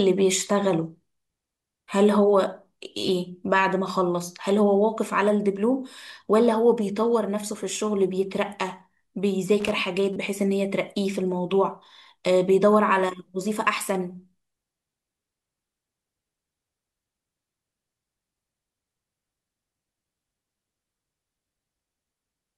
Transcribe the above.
اللي بيشتغله هل هو ايه بعد ما خلص هل هو واقف على الدبلوم ولا هو بيطور نفسه في الشغل بيترقى بيذاكر حاجات بحيث ان هي ترقيه في الموضوع آه بيدور على وظيفة احسن